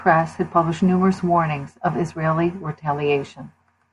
press had published numerous warnings of Israeli retaliation.